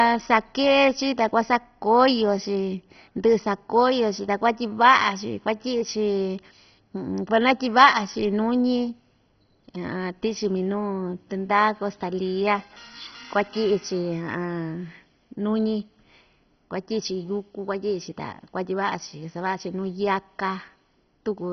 kuasaké‑chi ta kuasakoyo‑chi ndɨ'ɨ sakóyo‑chi ta kuatyi'i va'a‑chi kuatyi'i‑chi kuanatyi'i va'a‑chi nuñi tichi minu tɨndaa costalia kuatyi'i‑chi nuñi kuatyi'i‑chi nuñi kuatyi'i‑chi yúku kuatyi'i‑chi ta kuatyiva'a‑chi sava'a‑chi nuu yaká tuku